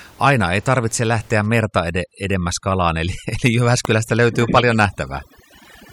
aina ei tarvitse lähteä merta ed- edemmäs kalaan, eli, eli Jyväskylästä löytyy paljon nähtävää.